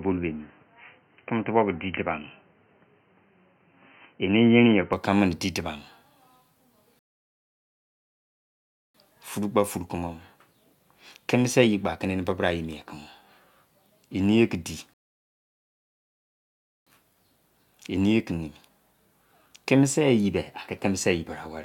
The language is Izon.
bulou be emi kimi tụbọu bẹ di dụbamo emi yerin yi yo kpo kimi sẹ eyi kpọ akị ni eni bo bra yi mien kumo eni ye ki di eniye kenemi. kimise eyi be aki kimi se eyi bra wei